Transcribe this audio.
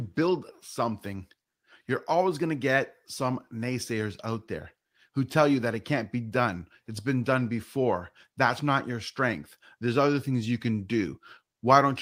build something, you're always going to get some naysayers out there who tell you that it can't be done. It's been done before. That's not your strength. There's other things you can do. Why don't